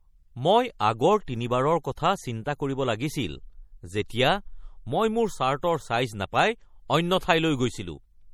মই আগৰ তিনিবাৰৰ কথা চিন্তা কৰিব লাগিছিল যেতিয়া মই মোৰ চাৰ্টৰ ছাইজ নাপাই অন্য ঠাইলৈ গৈছিলোঁ। (মই)